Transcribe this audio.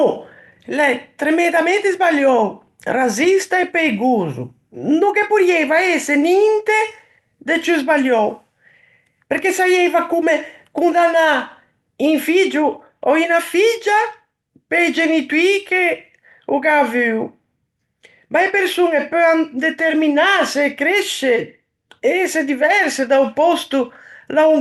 No, l'é tremendamente sballiou, razzista e peigoso, no ghe porrieva ëse ninte de ciù sballiou, perché saieiva comme condannâ un figgio ò unna figgia pe-i genitoî che o gh'à avuo. Ma e persoñe peuan determinâse e cresce, e ëse diverse da-o pòsto,